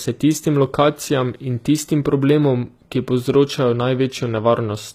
se tistim lokacijam in tistim problemom, ki povzročajo največjo nevarnost.